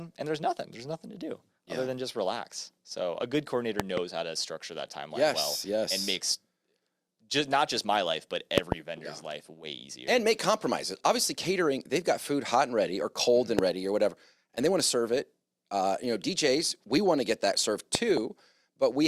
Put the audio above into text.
and there's nothing. There's nothing to do yeah. other than just relax. So a good coordinator knows how to structure that timeline yes, well yes. and makes just not just my life, but every vendor's yeah. life way easier. And make compromises. Obviously, catering, they've got food hot and ready or cold and mm-hmm. ready or whatever, and they want to serve it. Uh, you know, DJs, we want to get that served too, but we